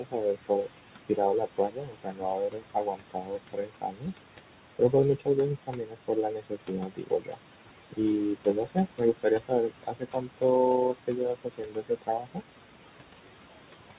haber to- tirado la toalla, o sea, no haber aguantado tres años. Pero pues muchas veces también es por la necesidad, digo yo. Y pues no sé, me gustaría saber, ¿hace cuánto es que llevas haciendo ese trabajo?